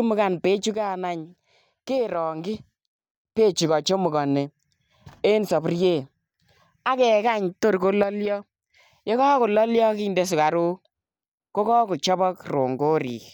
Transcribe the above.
bechukan any kerongyii because kochumukonii en sopuriet. Ak kekany tor kololioo yekakololiio kinde sugaruk .Kokochobok rongooriik.